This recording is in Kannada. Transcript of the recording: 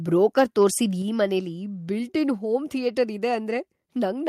ಬ್ರೋಕರ್ ತೋರ್ಸಿದ್ ಈ ಮನೆಲಿ ಬಿಲ್ಟ್-ಇನ್ ಹೋಮ್ ಥಿಯೇಟರ್ ಇದೆ ಅಂದ್ರೆ ನಂಗ್‌